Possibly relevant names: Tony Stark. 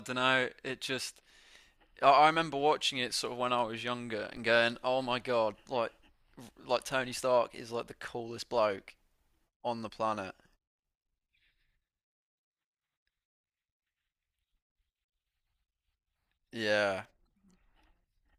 don't know. It just I, I remember watching it sort of when I was younger and going, oh my god, like like Tony Stark is like the coolest bloke on the planet Yeah,